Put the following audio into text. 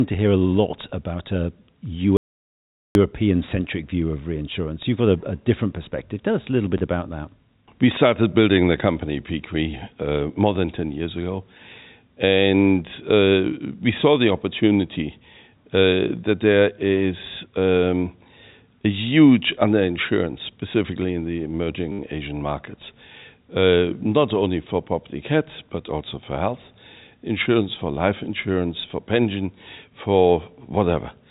to hear a lot about a US European centric view of reinsurance. You've got a, a, different perspective. Tell us a little bit about that. We started building the company, Peak Re, uh, more than 10 years ago. And uh, we saw the opportunity uh, that there is um, a huge underinsurance, specifically in the emerging Asian markets, uh, not only for property cat, but also for health insurance, for life insurance, for pension, for whatever.